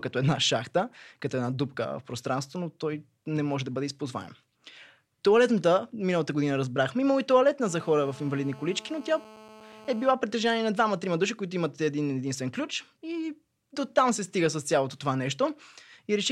като една шахта, като една дупка в пространство, но той не може да бъде използваем. Туалетната, миналата година разбрахме, имало и туалетна за хора в инвалидни колички, но тя е била притежание на двама-трима души, които имат един единствен ключ и до там се стига с цялото това нещо. И решихме